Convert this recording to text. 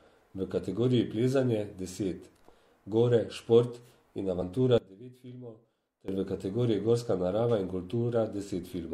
v kategoriji Plezanje deset, Gore, šport in avantura devet filmov ter v kategoriji Gorska narava in kultura deset filmov.